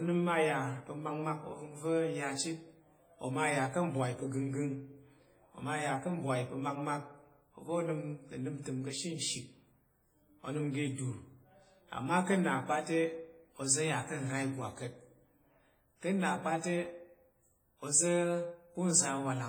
onəm ma ya pa̱ makmak ova̱ n ya chit oma ya ka̱ mbwai pa̱ makmak va̱ n ya chit oma ya ka̱ mbwai pa̱ makmak oma ya ka̱ mbwai pa̱ genggeng oma ya ka̱ mbwai. Pa̱ makmak oma ya ka̱ mbwai pa makmak oma ya ka̱ mbwai pa̱ gənggəng oma ya ka̱ mbwai pa̱ makmak va̱ onəm ka̱ nəm ntəm ka̱ shinshik onəm oga ndur ama ka̱ nna pa̱ te oza̱ ya ka̱ ra igwak ka̱t, kana pa̱ te oza̱ ko nza̱ awalang